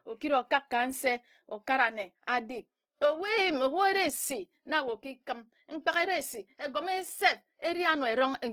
okiri okak ka nse okara anne adi ebu eyim ebu eresi na wae okikim mkpak ersi egome self eri anor erong